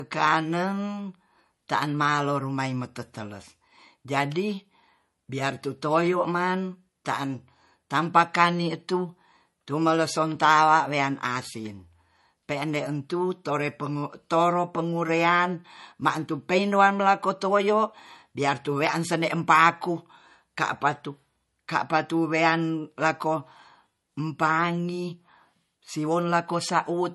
Pekekangen taan malo rumai teteles jadi biar tutolio man ta'an tampa kani tu tu melesen tala wean asin pe'ende entu tore pengo toro pengurean ma'tu pedoan belakoto woyo biar tu wean sende empaku ka'patu-ka'patu wean lako epangi siwolako saut